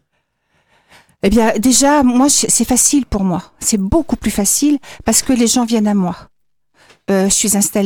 eh bien, déjà, moi, c'est facile pour moi. C'est beaucoup plus facile parce que les gens viennent à moi. Euh, je suis